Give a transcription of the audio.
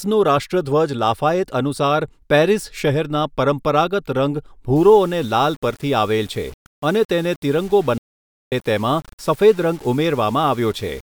રાષ્ટ્રધ્વજ લાફાયૅત અનુસાર પૅરિસ શહેરના પરંપરાગત રંગ ભૂરો અને લાલ પરથી આવેલ છે અને તેને ત્રિરંગો માટે તેમાં સફેદ રંગ ઉમેરવામાં આવ્યો છે.